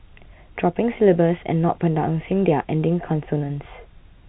dropping syllables and not pronouncing their ending consonants